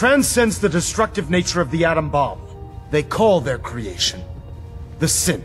transcends the destructive nature of the atom bomb. They call their creation the Synth,